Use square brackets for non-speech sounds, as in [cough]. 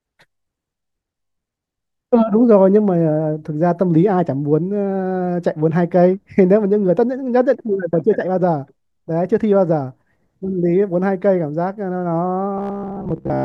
Ờ, đúng rồi nhưng mà ờ, thực ra tâm lý ai chẳng muốn ờ, chạy bốn hai cây [laughs] nếu mà những người tất nhiên nhất định người còn chưa chạy bao giờ đấy chưa thi bao giờ tâm lý bốn hai cây cảm giác nó, nó một cái